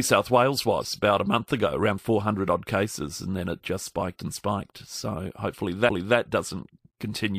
South Wales was about a month ago, around 400 odd cases, and then it just spiked and spiked. So hopefully that doesn't continue